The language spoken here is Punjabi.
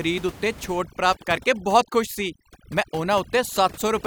ਖ਼ਰੀਦ ਉੱਤੇ ਛੋਟ ਪ੍ਰਾਪਤ ਕਰਕੇ ਬਹੁਤ ਖੁਸ਼ ਸੀ। ਮੈਂ ਉਨ੍ਹਾਂ ਉੱਤੇ ਸੱਤ ਸੌ ਰੁਪਏ